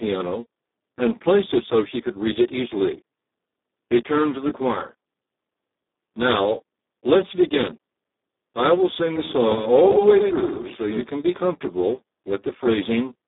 piano and placed it so she could read it easily. He turned to the choir. Now, let's begin. I will sing the song all the way through so you can be comfortable with the phrasing,